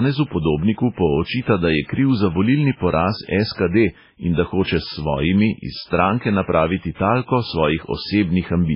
Janezu podobniku poočita, da je kriv za volilni poraz SKD in da hoče s svojimi iz stranke napraviti talko svojih osebnih